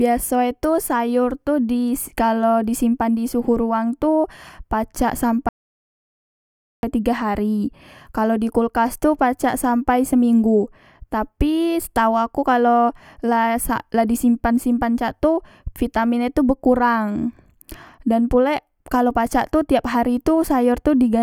Biasoe tu sayor tu di kalo disimpan di suhu ruang tu pacak sampai tige hari kalo dikulkas tu pacak sampai seminggu tapi setau aku kalo la sak la di simpan simpan cak tu pitamin e tu bekurang dan pulek kalo pacak tu tiap hari tu sayor tu